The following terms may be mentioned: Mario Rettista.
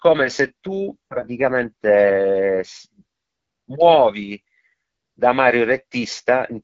come se tu praticamente s- muovi da Mario Rettista in